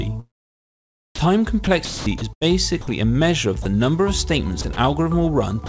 Time complexity is basically a measure of the number of statements an algorithm will run to